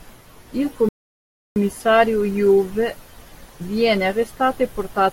Il commissario Juve viene arrestato e portato